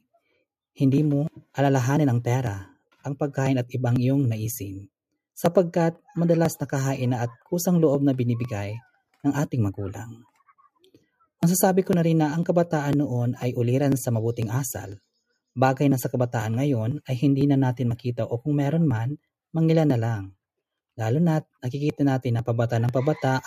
Hindi mo alalahanin ang pera, ang pagkain at ibang iyong naisin sapagkat madalas nakahain na at kusang loob na binibigay ng ating magulang. Masasabi ko na rin na ang kabataan noon ay uliran sa mabuting asal. Bagay na sa kabataan ngayon ay hindi na natin makita o kung meron man, mangila na lang. Lalo na't nakikita natin na pabata ng pabata